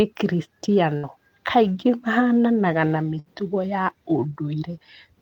Gĩkristiano kaingĩ mahananaga na mĩtugo ya ũndũire